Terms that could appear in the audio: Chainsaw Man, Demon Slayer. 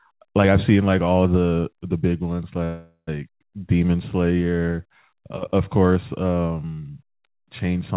like I've seen like all the the big ones like Demon Slayer, uh, of course, um Chainsaw